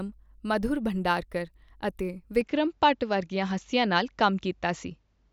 ਮਧੁਰ ਭੰਡਾਰਕਰ ਅਤੇ ਵਿਕਰਮ ਭੱਟ ਵਰਗੀਆਂ ਹਸਤੀਆਂ ਨਾਲ ਕੰਮ ਕੀਤਾ ਹੈ।